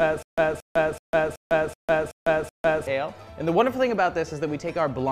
Uh, Ale. And the wonderful thing about this is that we take our